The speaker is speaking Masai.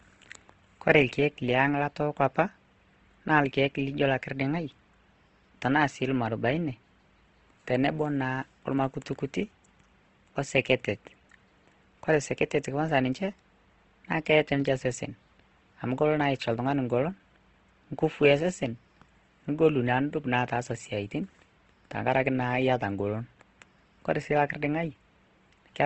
Kore lkiek liang' latooko apa naa lkiek lijo lakirding'ai tanaasii ilmwarubaine, olmakutikuti oseketet, kore seketet kwansa ninche naa keetu ninche osesen amu kelo naa aicho oltungani engolon, ngufu esesen nigolu naa nidup ataasa esiaaitin tengaraki naa ieta engolon, kore sii okirding'ai kera